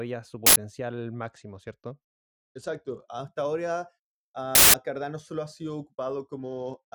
todavía su potencial máximo, ¿cierto? Exacto. Hasta ahora ah, Cardano solo ha sido ocupado como